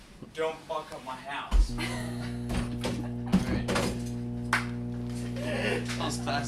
don't fuck up my house. Alright. That was classy.